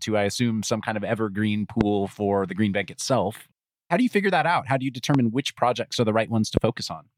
to, I assume, some kind of evergreen pool for the Green Bank itself. How do you figure that out? How do you determine which projects are the right ones to focus on?